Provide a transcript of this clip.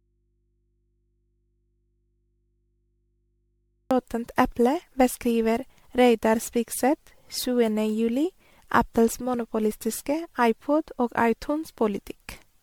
råttent eple » beskriver Reidar Spigseth 7. juli Apples monopolistiske iPod- og iTunes-politikk.